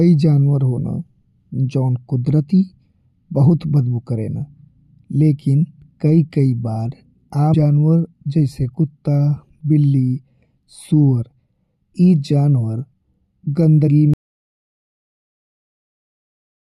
कई जानवर होला जौन कुदरती बहुत बदबू करेला। लेकिन कई कई बार आम जानवर जैसे कुत्ता, बिल्ली, सुअर ई जानवर गंदगी भी